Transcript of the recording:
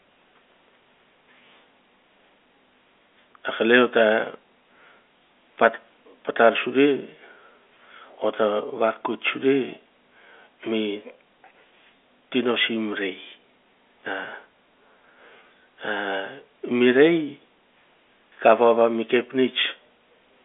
A kelei o ta pat patar suri o ta vakoit suri mi tino sim rei. A mi rei kap vava mi kepp nets,